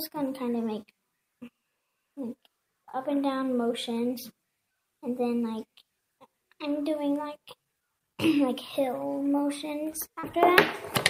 just gonna kind of make like up and down motions, and then like I'm doing like like hill motions after that.